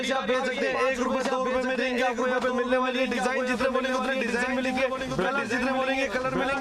खरीदारी करिए पांच रुपए से आप बेच सकते हैं एक रुपए दो रुपए में रिंग आपको यहाँ पे मिलने वाली है डिजाइन जितने बोलेंगे उतने डिजाइन मिलेंगे कलर